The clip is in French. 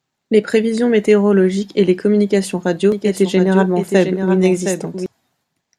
Les prévisions météorologiques et les communications radio étaient généralement faibles ou inexistantes.